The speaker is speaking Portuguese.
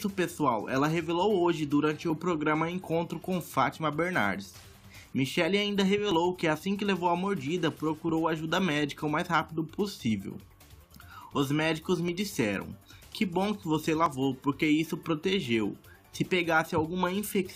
pessoal, ela revelou hoje durante o programa Encontro com Fátima Bernardes. Michelle ainda revelou que assim que levou a mordida, procurou ajuda médica o mais rápido possível. Os médicos me disseram: que bom que você lavou, porque isso protegeu. Se pegasse alguma infecção,